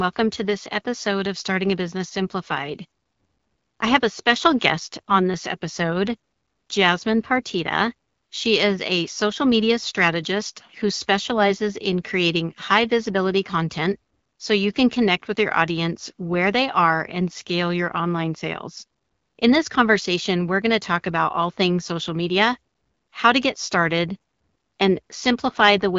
welcome to this episode of Starting a Business Simplified. I have a special guest on this episode, Jasmine Partida. She is a social media strategist who specializes in creating high visibility content so you can connect with your audience where they are and scale your online sales. In this conversation, we're going to talk about all things social media, how to get started, and simplify the